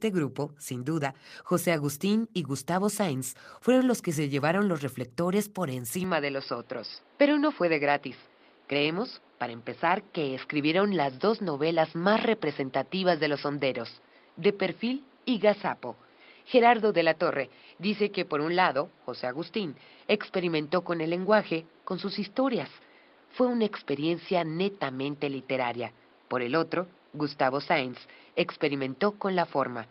grupo, sin duda, José Agustín y Gustavo Sainz fueron los que se llevaron los reflectores por encima de los otros. Pero no fue de gratis. Creemos, para empezar, que escribieron las dos novelas más representativas de los honderos, De Perfil y Gazapo. Gerardo de la Torre dice que, por un lado, José Agustín experimentó con el lenguaje, con sus historias. Fue una experiencia netamente literaria. Por el otro, Gustavo Sáenz experimentó con la forma.